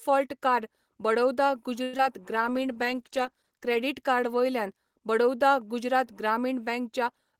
default card Baroda Gujarat Gramin bank च्या credit card वयल्यान Baroda Gujarat Gramin bank च्या